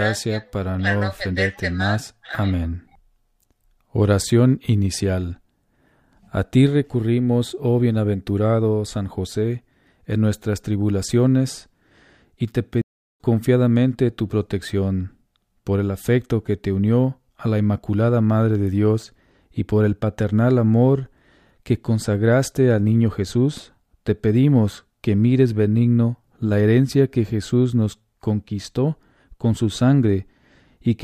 gracia para no ofenderte más. Amén. Oración inicial. A ti recurrimos, oh bienaventurado San José, en nuestras tribulaciones, y te pedimos confiadamente tu protección, por el afecto que te unió a la Inmaculada Madre de Dios y por el paternal amor que consagraste al niño Jesús, te pedimos que mires benigno la herencia que Jesús nos conquistó con su sangre y que